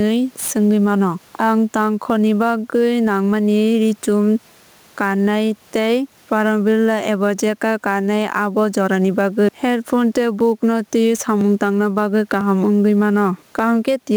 hwnwi swngwi mano. Ang tangkhor ni bagwi nangmani richum kannai tei paraumbrela eba jacket kannai abo jorani bagwi. Headphone tei book no twiwi samung tangna bagwi kaham wngwi mano. Kaham khe tiyar